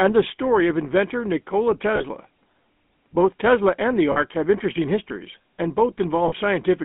and the story of inventor Nikola Tesla. Both Tesla and the Ark have interesting histories, and both involve scientific